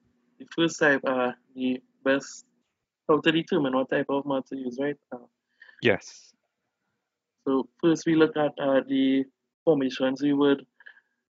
first type, uh, the best how to determine what type of mud to use, right? Uh, yes. So first we look at uh, the formations we would